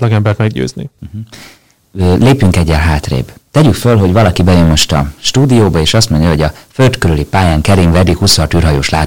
átlagembert meggyőzni. Uh-huh. Lépjünk egyel hátrébb. Tegyük föl, hogy valaki bejön most a stúdióba, és azt mondja, hogy a föld körüli pályán vedik 26 űrhajós